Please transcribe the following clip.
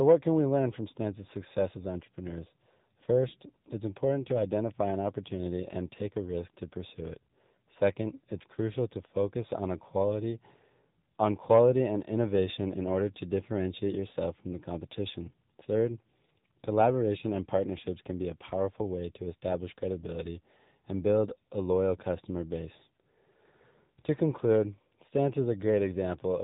what can we learn from Stance's success as entrepreneurs? First, it's important to identify an opportunity and take a risk to pursue it. Second, it's crucial to focus on a quality on quality and innovation in order to differentiate yourself from the competition. Third, Collaboration and partnerships can be a powerful way to establish credibility and build a loyal customer base. To conclude, Stance is a great example of